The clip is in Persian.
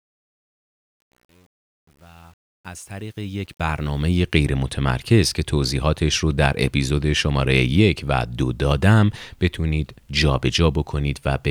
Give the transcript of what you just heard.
بر اون نداره و از طریق یک برنامه غیر متمرکز که توضیحاتش رو در اپیزود شماره یک و دو دادم بتونید جابجا جا بکنید و به